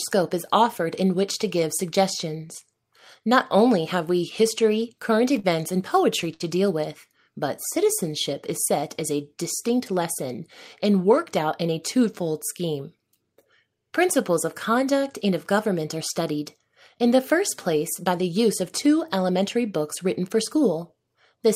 scope is offered in which to give suggestions. Not only have we history, current events, and poetry to deal with, but citizenship is set as a distinct lesson and worked out in a twofold scheme. Principles of conduct and of government are studied, in the first place by the use of two elementary books written for school The